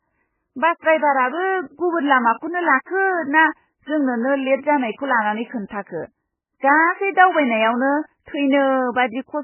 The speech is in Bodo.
बास ड्रायभाराबो गुबुन लामाखौनो लाखो ना जोंनोनो लेट जानायखौ लानानै खोन्थाखो, गासै दावबायनायावनो थैनो बायदि खस्ट'